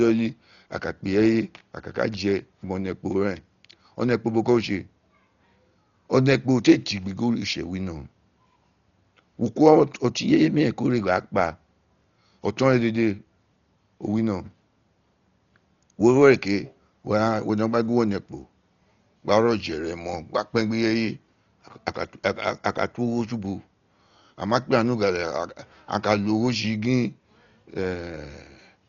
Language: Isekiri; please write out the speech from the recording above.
ireye a ka kaa je emi one kporo ren one kporo boko wo tse one kporo ti ee tigbi gin oritse wino wo kpe re gba gbi otin onomiren re gba kpa oton re dede aghaan wino uwe ke uro no da one kporo gba re oje ra emo gba kpen gbi ireye a ku tu ogho tsi ubo a ma kpe aghaan ni ughala a ka lo ogho tsi tsi gin ee.